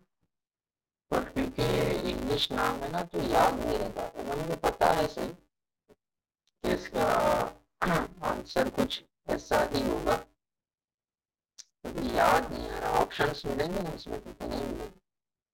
पर क्योंकि ये इंग्लिश नाम है ना तो याद नहीं रहता वरना मुझे पता है सही कि इसका आंसर कुछ ऐसा ही होगा अभी याद नहीं आ रहा ऑप्शंस मिलेंगे ना इसमें तो कि नहीं मिलेंगे